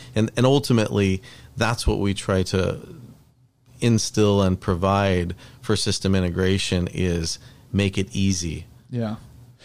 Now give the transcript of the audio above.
And, and ultimately, that's what we try to instill and provide for system integration is make it easy. Yeah.